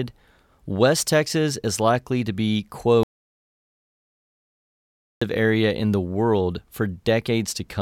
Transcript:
West Texas is likely to be, quote, area in the world for decades to